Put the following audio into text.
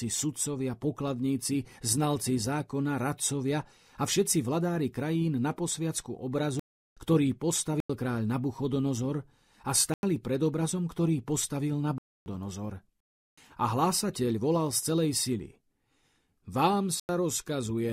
sudcovia, pokladníci, znalci zákona, radcovia a všetci vladári krajín na posviacku obrazu, ktorý postavil kráľ Nabuchodonozor a stáli pred obrazom, ktorý postavil Nabuchodonozor. A hlásateľ volal z celej sily. Vám sa rozkazuje,